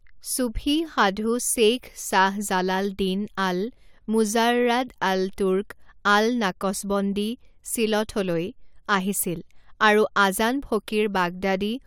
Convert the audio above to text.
চুফী সাধু শ্বেইখ শ্বাহ জালাল দীন আল মুজাৰ্ৰাদ আল তুৰ্ক আল নাকচবন্দি ছিলঠলৈ আহিছিল, আৰু আজান ফকিৰ বাগদাদী